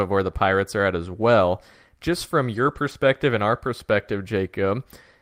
of where the Pirates are at as well. Just from your perspective and our perspective, Jacob,